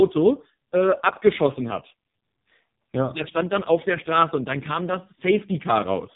Auto äh, abgeschossen hat. Ja. Der stand dann auf der Straße und dann kam das Safety Car raus.